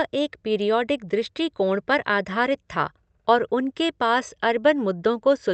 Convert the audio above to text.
एक पीरियॉडिक दृष्टिकोण पर आधारित था और उनके पास अर्बन मुद्दों को